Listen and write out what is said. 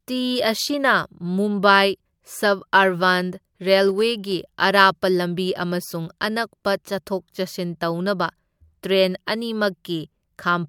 T ꯑꯁꯤꯅ Mumbai suburban ꯔꯦꯜꯋꯦꯒꯤ ꯑꯔꯥꯞꯄ ꯂꯝꯕꯤ ꯑꯃꯁꯨꯡ ꯑꯅꯛꯄ ꯆꯠꯊꯣꯛ ꯆꯠꯁꯤꯟ ꯇꯧꯅꯕ ꯇ꯭ꯔꯦꯟ ꯑꯅꯤꯃꯛꯀꯤ ꯈꯥꯝꯐꯝ